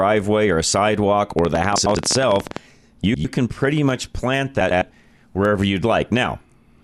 driveway or a sidewalk or the house itself, you can pretty much plant that wherever you'd like. Now,